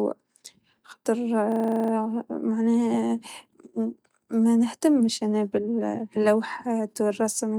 ،هذي لحالها فكرة مؤثرة جدا